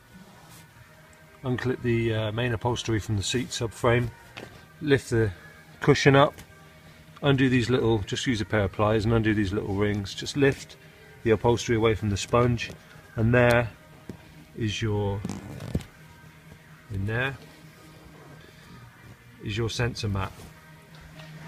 unclip the uh, main upholstery from the seat subframe, lift the cushion up undo these little, just use a pair of pliers and undo these little rings. Just lift the upholstery away from the sponge and there is your, in there, is your sensor mat.